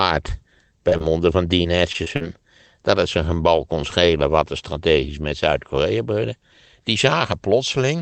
verklaard bij monden van Dean Acheson dat het ze een bal kon schelen wat er strategisch met Zuid-Korea gebeurde, die zagen plotseling,